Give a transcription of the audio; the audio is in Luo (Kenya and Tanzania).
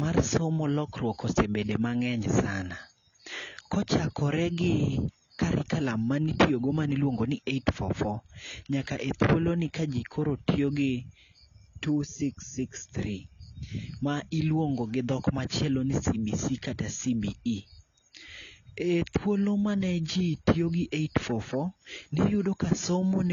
mar somo lokruok osebede mang'eny sana. Kochakore curriculum mane iluongo ni aboro ang'wen ang'wen , nyakaethuolo ni ka koro kji tiyo gi ariyo auchielmadek, ma iluongo gi dhok machielo ni nCBC kata CBE. Ethuolo mane ji tiyo gi aboro ang'wen ang'wen, ne iyudo ka somo ne